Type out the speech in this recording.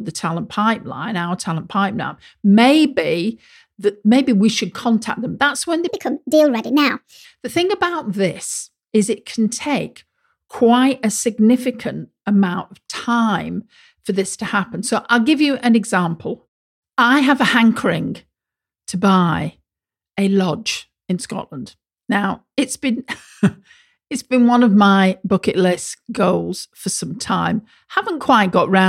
the talent pipeline, our talent pipeline. Maybe that maybe we should contact them. That's when they become deal ready. Now, the thing about this is it can take quite a significant amount of time for this to happen. So I'll give you an example. I have a hankering to buy a lodge in Scotland. Now, it's been it's been one of my bucket list goals for some time. Haven't quite got round